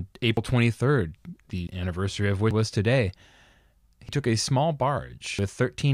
April 23rd, the anniversary of which was today, he took a small barge with 13